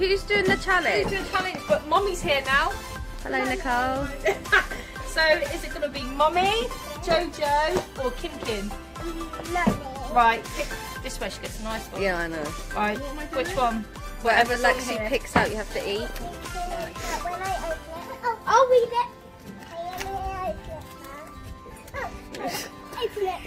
who's doing the challenge? Who's doing the challenge? But mommy's here now. Hello, Nicole. so, is it going to be mommy, Jojo, or Kim Kim? Mm, right, this way she gets a nice one. Yeah, I know. Right, which one? Whatever Lexi here. picks out, you have to eat. Oh, we bet. Open it,